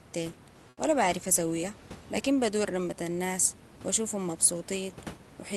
شتين ولا بعرف أسوية لكن بدور رمت الناس وشوفهم مبسوطين